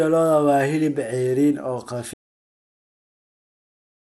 lo'da waa hilib cayriin oo khafiif